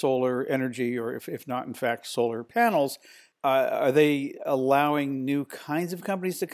solar energy, or if, if not, in fact, solar panels? Uh, are they allowing new kinds of companies to